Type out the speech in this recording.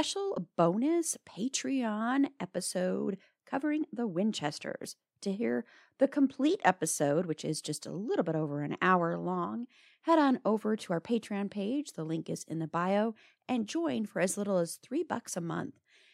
special bonus Patreon episode covering the Winchesters. To hear the complete episode, which is just a little bit over an hour long, head on over to our Patreon page. The link is in the bio and join for as little as three bucks a month.